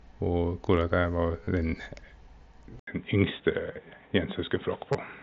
Og hvorak jeg var den den yngste i en søskenflokk på